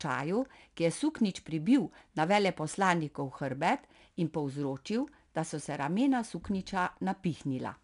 ročaju, ki je suknjič pribil na veleposlanikov hrbet in povzročil, da so se ramena suknjiča napihnila.